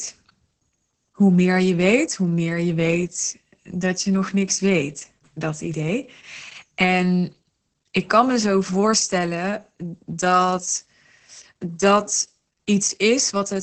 Hoe meer je weet, hoe meer je weet dat je nog niks weet, dat idee. En ik kan me zo voorstellen dat dat iets is wat het